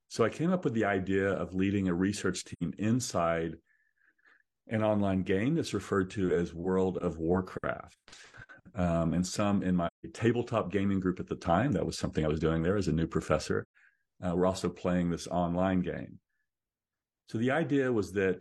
So I came up with the idea of leading a research team inside an online game that's referred to as World of Warcraft. Um, and some in my tabletop gaming group at the time, that was something I was doing there as a new professor. Uh, we're also playing this online game. So the idea was that